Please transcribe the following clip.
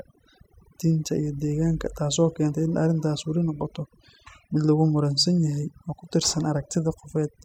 diinta, iyo deegaanka, taasoo keenta in arrintaasi weli noqoto mid lagu muransan yahay oo ku tiirsan aragtiyaha qofeed,